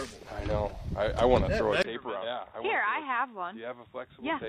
I know. I, I want to throw a tape around yeah I Here, I have one. Do you have a flexible yeah.